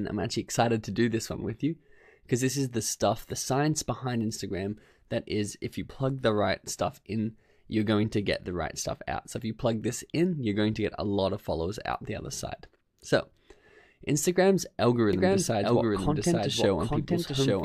in. I'm actually excited to do this one with you because this is the stuff, the science behind Instagram that is if you plug the right stuff in, you're going to get the right stuff out. So if you plug this in, you're going to get a lot of followers out the other side. So Instagram's algorithm decides what content to show on people's home